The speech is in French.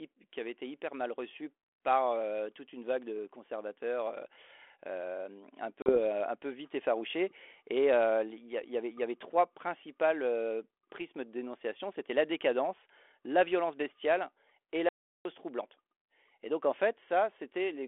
avaient été hyper mal reçus par euh, toute une vague de conservateurs un peu un peu vite effarouchés. Et il y, avait il y avait trois principales prismes de dénonciation. C'était la décadence, la violence bestiale et la troublante. Et donc en fait, ça, c'était les